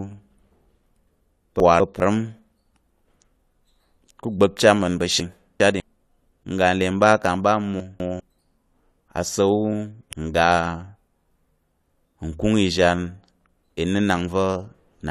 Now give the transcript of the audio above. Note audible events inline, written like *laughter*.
*unintelligible* shatɗing n ga n le kang ɓa mwo asa̱l- wu ngga nkung ìzhaninənang va̱ nna